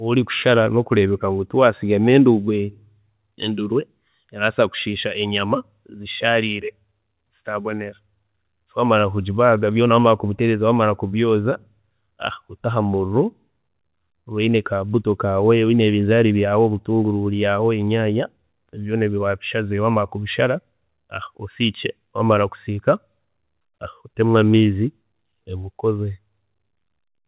waaba ori kushara nokureebeka ngu tiwasigamu endurwe, endurwe erabaasa kushiisha enyama eshariire etabonera, so wamara kugibaaga byoona wamara kubitereeza, wamara kubyooza, ote ahamuriro oyine ka buto kaawe, oyine ebinzaari byaawe, obutunguru buri aho, enyaanya, byoona ebyo wabishazire, wamara kubishara osiikye, wamara kusiika otmu amaizi okoze